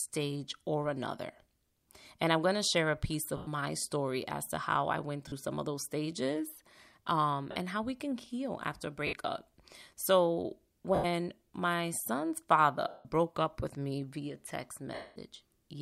stage or another. And I'm going to share a piece of my story as to how I went through some of those stages um, and how we can heal after breakup. So, when my son's father broke up with me via text message,